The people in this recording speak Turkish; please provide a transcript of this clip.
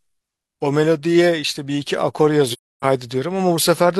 O melodiye işte bir iki akor yazıyorum, kaydediyorum ama bu sefer de